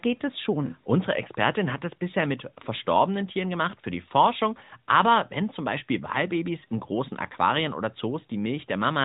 geht es schon. Unsere Expertin hat es bisher mit verstorbenen Tieren gemacht für die Forschung, aber wenn zum Beispiel Walbabys in großen Aquarien oder Zoos die Milch der Mama